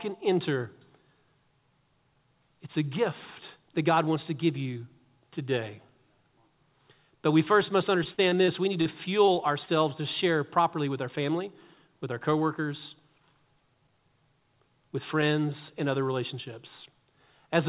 can enter. It's a gift that God wants to give you today. But we first must understand this we need to fuel ourselves to share properly with our family, with our coworkers, with friends and other relationships. As